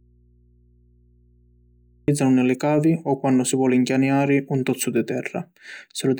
ammuttari. utilizzanu ni li cavi o quannu si voli nchianiari un tozzu di terra.